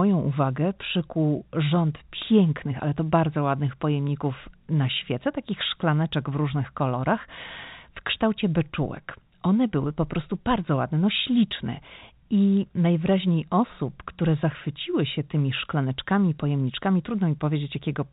moją uwagę przykuł rząd pięknych, ale to bardzo ładnych pojemników na świece, takich szklaneczek w różnych kolorach, w kształcie beczułek. One były po prostu bardzo ładne, no śliczne i najwyraźniej osób, które zachwyciły się tymi szklaneczkami, pojemniczkami, trudno mi powiedzieć, jakiego